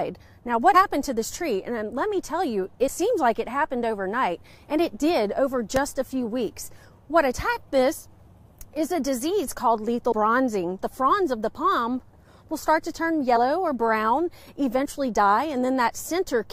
Now, what happened to this tree? And let me tell you, it seems like it happened overnight, and it did over just a few weeks. What attacked this is a disease called lethal bronzing. The fronds of the palm will start to turn yellow or brown, eventually die, and then that center